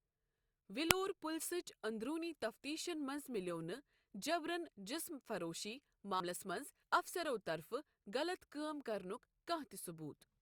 ولور پولسٕچ اندروٗنی تفتیشن منٛز مِلٮ۪و نہٕ جبرَن جسم فروشی معاملَس منٛز افسرَو طرفہٕ غلط کٲم کرنُک کانٛہہ تہِ ثوبوٗت۔